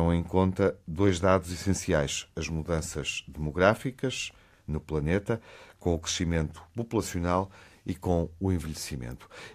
em conta dois dados essenciais: as mudanças demográficas no planeta, com o crescimento populacional e com o envelhecimento.